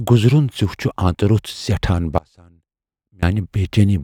گُزروُن ژِیٚوو چُھ ٲنتہٕ روٚس زیٹھان میانہِ بےٚ چینی